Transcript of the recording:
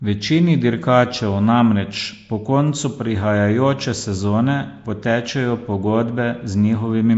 Večini dirkačev namreč po koncu prihajajoče sezone potečejo pogodbe z njihovimi